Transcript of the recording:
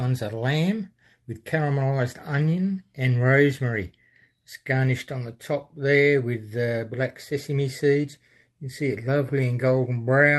ones are lamb with caramelised onion and rosemary. It's garnished on the top there with uh, black sesame seeds. You can see it lovely and golden brown.